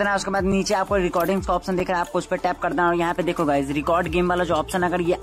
देना उसके बाद नीचे आपको रिकॉर्डिंग का ऑप्शन दिख रहा है आपको उस पर टैप कर देना और यहाँ पे देखो गाइज रिकॉर्ड गेम वाला जो ऑप्शन अगर ये